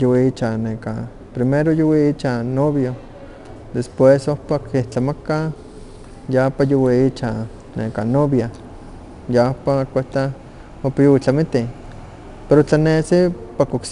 yuwi icha neka primero yuwi icha novio, después ohpa kihtlamaka, ya ompa yuwi icha nekan novia, yahpa kuehta ompa yuwi tlamitih, pero tlanesi ompa